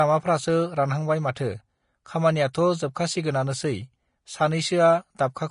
गारामाफ्रासो रानहांबाय माथो खामानियाथ जोबखागोनानौसे सानैसोवा डाबखाखौननो